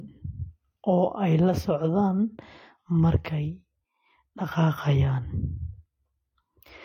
oo ay la socdaan markay dhaqaaqayaan.